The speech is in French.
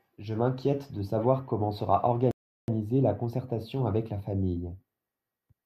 je m’inquiète de savoir comment sera organisée la concertation avec la famille.